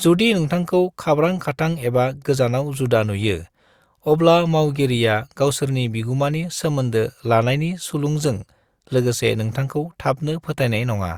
जुदि नोंथाखौ खाब्रां-खाथां एबा गोजानाव जुदा नुयो, अब्ला मावगिरिया गावसोरनि बिगुमानि सोमोन्दो लानायनि सुलुंजों लोगोसे नोंथांखौ थाबनो फोथायनाय नङा।